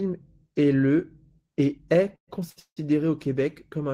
est le et est considéré au Québec comme un